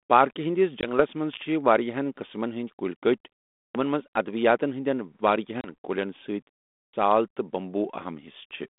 پاركہِ ہندِس جنگلس منز چھِ وارِیاہن قٕسمن ہندِ كُلۍ كٔٹۍ یمن منز ادوِیاتن ہندِین وارِیاہن كُلین سۭتۍ سال تہٕ بمبو اہم حصہٕ چھِ۔